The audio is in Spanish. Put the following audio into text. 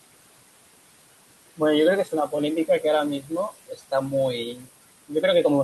Bueno, yo creo que es una polémica que ahora mismo está muy... Yo creo que como